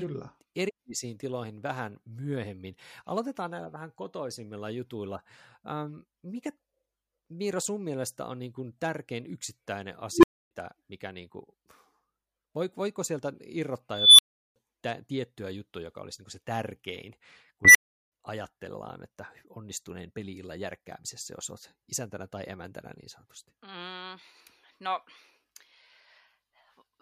Kyllä. erillisiin tiloihin vähän myöhemmin. Aloitetaan näillä vähän kotoisimmilla jutuilla. Ähm, mikä Miira sun mielestä on niin kuin tärkein yksittäinen asia, mitä, mikä niin kuin, voiko sieltä irrottaa tä- tiettyä juttua, joka olisi niin kuin se tärkein, kun ajatellaan, että onnistuneen peliillä järkkäämisessä, jos olet isäntänä tai emäntänä niin sanotusti? Mm, no